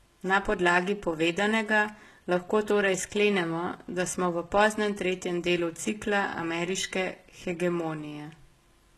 Na podlagi povedanega lahko torej sklenemo, da smo v poznem tretjem delu cikla ameriške hegemonije.